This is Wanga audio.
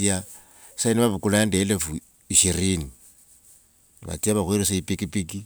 saa yindi vavukula nende elefu ishirini, vatsia vakhweresie e pikipiki,